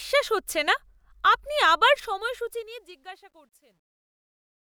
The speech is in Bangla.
বিশ্বাস হচ্ছে না আপনি আবার সময়সূচী নিয়ে জিজ্ঞাসা করছেন!